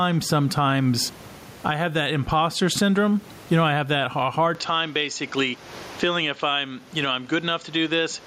sometimes i have that imposter syndrome you know i have that hard time basically feeling if i'm you know i'm good enough to do this